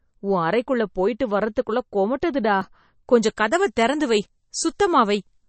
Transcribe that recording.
உன் அறைக்குள்ள போய்ட்டு வரதுக்குள்ள கொமட்டுதுடா. கொஞ்சம் கதவ தெறந்து வை, சுத்தமா வை.